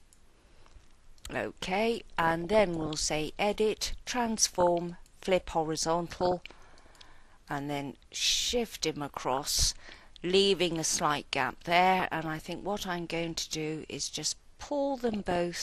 OK and then we'll say edit transform flip horizontal and then shift him across leaving a slight gap there and I think what I'm going to do is just pull them both